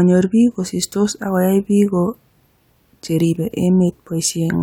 biik kosistos akoyai Biko cheribe emet boisiengwai